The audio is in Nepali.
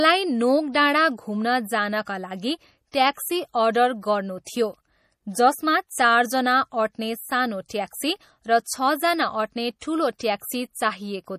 मलाई नोक डाँडा घुम्न जानका लागि ट्याक्सी अर्डर गर्नु थियो जसमा चारजना अट्ने सानो ट्याक्सी र छजना अट्ने ठुलो ट्याक्सी चाहिएको